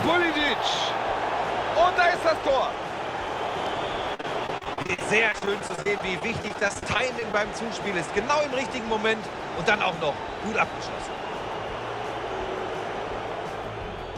Pulisic. Und da ist das Tor. Hier ist sehr schön zu sehen, wie wichtig das Timing beim Zuspiel ist. Genau im richtigen Moment und dann auch noch gut abgeschlossen.